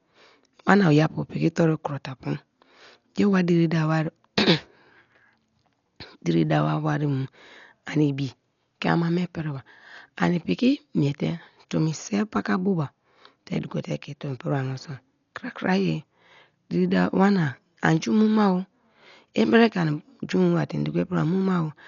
wana oyipu piki toru kro te apu; o ye wa din dawa diri dawa wari mu, ani ibi ke ama me pri ba ani piki miete tomi sie paka bo ba te du ko te ke tomi priba menso krakraye diri dawa wana anju mu ma o i bere ke anju mu ba te, en duko priba